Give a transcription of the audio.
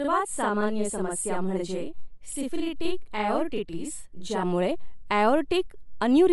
सर्वात सामान्य समस्या म्हणजे सिफिलिटिक ॲओर्टिटिस, ज्यामुळे ॲओर्टिक